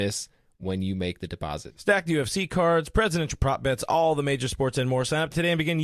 when you make the deposit. Stack UFC cards, presidential prop bets, all the major sports and more. Sign up today and begin